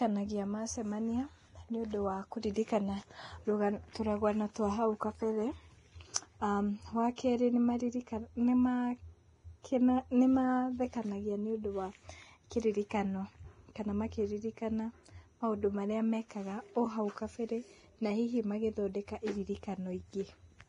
mathekanagia macemania, nĩ ũndũ wa kũririkana tũrũgano twa hau kabere. Wa keerĩ nĩ maririkanaga, nĩ mathekanagia nĩ ũndũ wa kĩririkano kana makĩririkana maũndũ marĩa mekaga o hau kabere, na hihi magĩthondeka iririkano ingĩ.